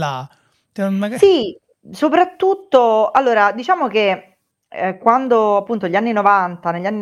là. Magari... Sì, soprattutto, allora, diciamo che eh, quando appunto gli anni 90, negli anni